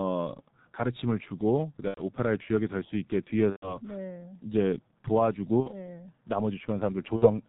어 가르침을 주고 그다음에 오페라의 주역이 될 수 있게 뒤에서 네. 이제 도와주고 네. 나머지 주변 사람들